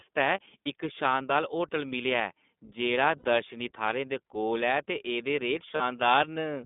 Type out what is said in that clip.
आस्तै इक शानदार होटल मिलेआ ऐ जेह्ड़ा दर्शनी थाह्‌रें दे कोल ऐ ते एह्दे रेट शानदार न।